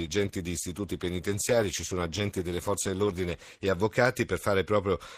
dirigenti di istituti penitenziari, ci sono agenti delle forze dell'ordine e avvocati per fare proprio